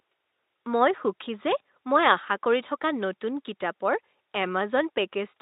মই সুখী যে মই আশা কৰি থকা নতুন কিতাপৰ এমাজন পেকেজটো